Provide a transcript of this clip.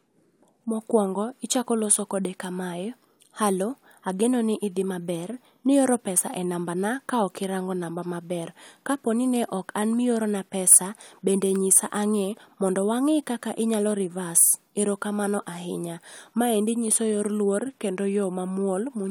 Mokwongo, ichako loso kode kamae, halo, ageno ni idhi maber, nioro pesa e nambana ka ok irango namba maber. Kaponi ne ok an miorona pesa, bende nyisa ang'e mondo wang'e kaka inyalo reverse. Erokamano ahinya. Maendi nyiso yor luor kendo yo mamuol